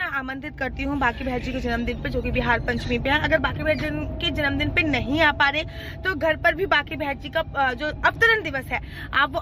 मैं आमंत्रित करती हूँ बाकी भाई जी के जन्मदिन पे जो कि बिहार पंचमी पे है अगर बाकी जी के जन्मदिन पे नहीं आ पा रहे तो घर पर भी बाकी भाई जी का जो अवतरण दिवस है आप वो